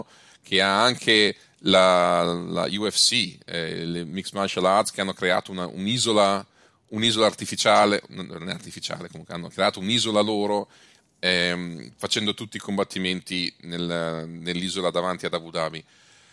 che ha anche la, la UFC, eh, le Mixed Martial Arts, che hanno creato una, un'isola, un'isola, artificiale, non è artificiale comunque, hanno creato un'isola loro ehm, facendo tutti i combattimenti nel, nell'isola davanti ad Abu Dhabi.